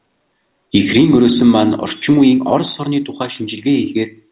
Ихрийн өрөөсөн маань орчин үеийн Орос орны тухай шинжилгээ хийхээр